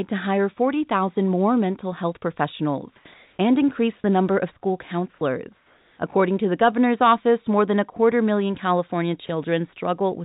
to hire 40,000 more mental health professionals and increase the number of school counselors. According to the governor's office, more than a quarter million California children struggle with